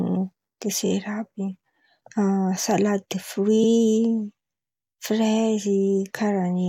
salady defri, frezy karà in̈y.